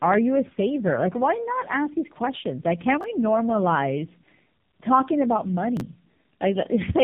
are you a saver? Like, why not ask these questions? Like, can we normalize talking about money? Like, it's like,